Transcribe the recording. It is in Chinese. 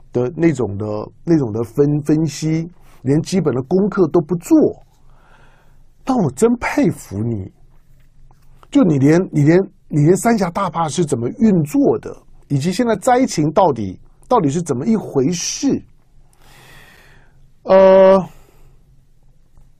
的那种的那种的分分析，连基本的功课都不做，那我真佩服你。就你连你连你连三峡大坝是怎么运作的，以及现在灾情到底到底是怎么一回事？呃，